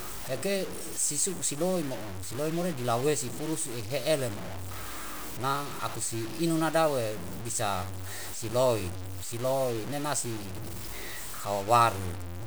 Heke si loi mo'o siloi more di lau esi puru si he ele mo'o. Na aku si inu nadau bisa siloi, siloi nena si hawawaru